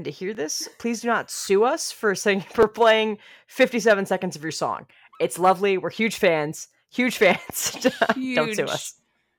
to hear this, please do not sue us for saying for playing 57 seconds of your song. It's lovely. We're huge fans. Huge fans. huge, Don't sue us.